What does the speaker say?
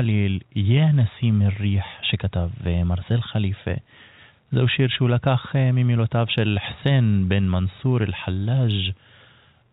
הקליל, יה נשיא מריח, שכתב מרסל חליפה. זהו שיר שהוא לקח ממילותיו של חסן בן מנסור אל-חלאג',